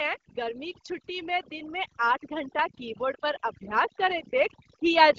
गर्मीक छुट्टीमे दिनमे आठ घण्टा कीबोर्ड पर अभ्यास करैत देखि हिया